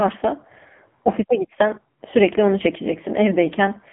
varsa Ofise gitsen sürekli onu çekeceksin. Evdeyken